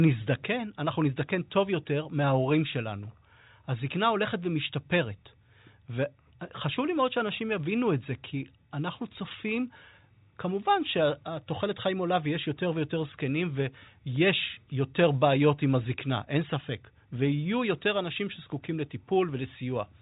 נזדקן, אנחנו נזדקן טוב יותר מההורים שלנו. הזקנה הולכת ומשתפרת. ו- חשוב לי מאוד שאנשים יבינו את זה, כי אנחנו צופים... כמובן שהתוחלת חיים עולה ויש יותר ויותר זקנים ויש יותר בעיות עם הזקנה, אין ספק. ויהיו יותר אנשים שזקוקים לטיפול ולסיוע.